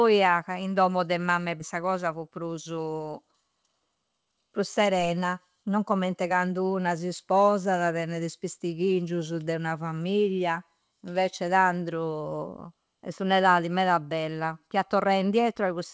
poi a ca, in dommo de mamma e sa cosa fu prusu pru serena. Non commente candu una si sposada, tennede is pistighingiusu de ua fagmiglia. Invece, tandru este una etadi meda bella chi a torrai indietro a cussa